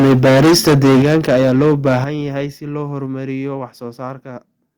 Cilmi-baarista deegaanka ayaa loo baahan yahay si loo horumariyo wax soo saarka.